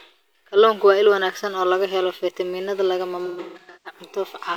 Kalluunku waa il wanaagsan oo laga helo fiitamiinnada lagama maarmaanka u ah cunto